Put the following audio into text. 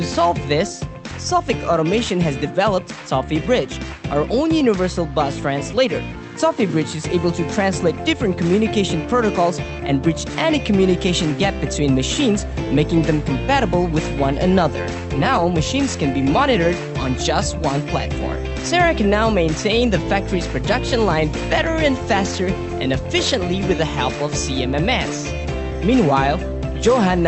solve this, Sophic Automation has developed Tofi Bridge, our own universal bus translator. Tofi Bridge is able to translate different communication protocols and bridge any communication gap between machines, making them compatible with one another. Now, machines can be monitored on just one platform. Sarah can now maintain the factory's production line better and faster and efficiently with the help of CMMS. Meanwhile, Johan